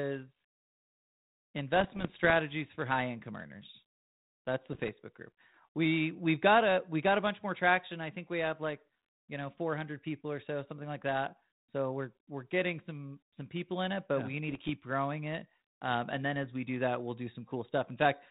is investment strategies for high income earners. That's the Facebook group. We we've got a we got a bunch more traction. I think we have like you know 400 people or so, something like that. So we're we're getting some some people in it, but yeah. we need to keep growing it. Um, and then as we do that, we'll do some cool stuff. In fact,